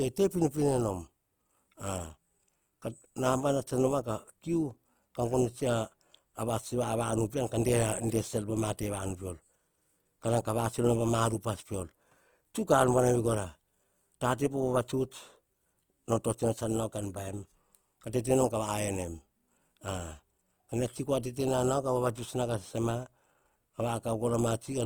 te pinopino enom. Ai ka nabana tsa noma ka kiu, ka gono tsi a vats vavanu pean. Ka de sasarai pa ma te vanu peor. Tsuk a er pa ma ar upas peor. Tsuk a ar buanavi kora. Tate po vavatuts, nor tsotsoe nor ka baim, ka tete nom ka va en em. A, mia tsi ma kua vavatut nao, ka sasa ma, vakav kora ma tsi, ka